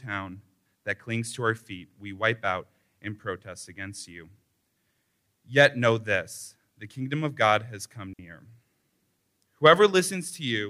town that clings to our feet we wipe out in protest against you. Yet know this the kingdom of God has come near. Whoever listens to you